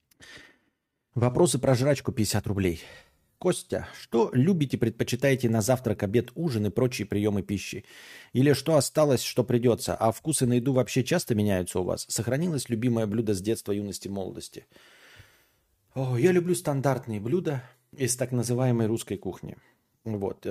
Вопросы про жрачку 50 рублей. Костя, что любите, предпочитаете на завтрак, обед, ужин и прочие приемы пищи? Или что осталось, что придется? А вкусы на еду вообще часто меняются у вас? Сохранилось любимое блюдо с детства, юности, молодости? О, я люблю стандартные блюда из так называемой русской кухни – вот.